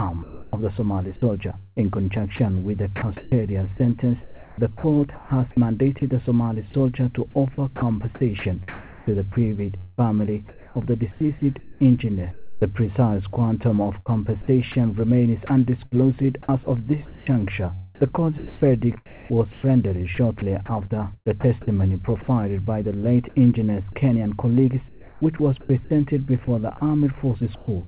of the Somali soldier. In conjunction with the custodial sentence, the court has mandated the Somali soldier to offer compensation to the private family of the deceased engineer. The precise quantum of compensation remains undisclosed as of this juncture. The court's verdict was rendered shortly after the testimony provided by the late engineer's Kenyan colleagues which was presented before the Armed Forces Court.